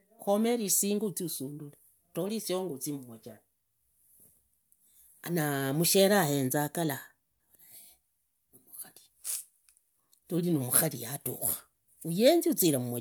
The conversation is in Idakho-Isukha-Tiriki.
anaa mushere haenzaa galaa avora hee nimukhari, avori nimukhari yadhukuha, ayenzii, yuzire mumujera,